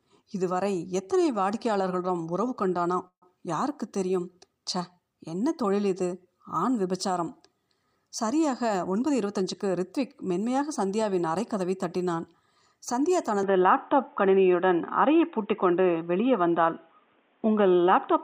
இதுவரை எத்தனை வாடிக்கையாளர்களிடம் உறவு கொண்டானோ யாருக்கு தெரியும் ச என்ன தொழில் இது ஆண் விபச்சாரம் சரியாக ஒன்பது இருபத்தஞ்சுக்கு ரித்விக் மென்மையாக சந்தியாவின் அறை கதவை தட்டினான் சந்தியா தனது லேப்டாப் கணினியுடன் அறையை பூட்டிக்கொண்டு வெளியே வந்தாள் உங்கள் லேப்டாப்பை நான்